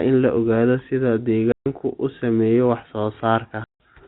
in la ogaado sida deegaanku u saameeyo wax soo saarka.